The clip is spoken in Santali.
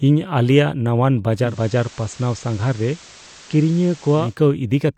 ᱤᱧ ᱟᱞᱮᱭᱟᱜ ᱱᱟᱣᱟᱱ ᱵᱟᱡᱟᱨ ᱯᱟᱥᱱᱟᱣ ᱥᱟᱸᱜᱷᱟᱨ ᱨᱮ ᱠᱤᱨᱤᱧᱤᱭᱟᱹ ᱠᱚᱣᱟᱜ ᱟᱹᱱᱟᱹᱭᱠᱟᱹᱣ ᱤᱫᱤ ᱠᱟᱛᱮ